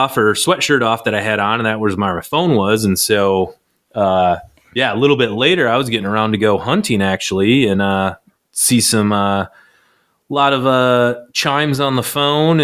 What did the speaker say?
or sweatshirt off that I had on, and that was where my phone was. And so, uh, yeah, a little bit later, I was getting around to go hunting actually and uh, see some. a uh, lot of uh, chimes on the phone